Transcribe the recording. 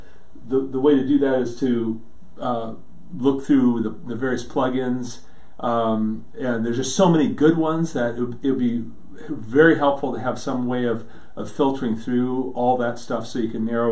the, the way to do that is to uh, look through the, the various plugins um, and there's just so many good ones that it would be very helpful to have some way of, of filtering through all that stuff so you can narrow